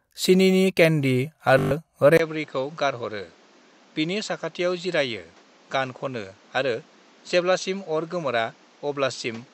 सिनिनि candy आरो रेवड़ीखौ गारहरो, बिनि साखाथियाव जिरायो, गान ख'नो आरो जेब्लासिम अर गोमोरा अब्लासिम